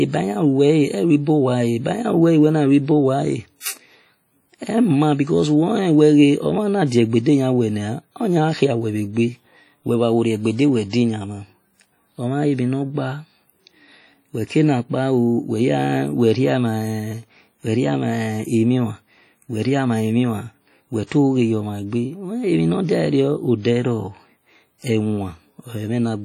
ria mhan mhian wwl tohoghe yoma gje emi bhi rio ehuma ewan ole emhe na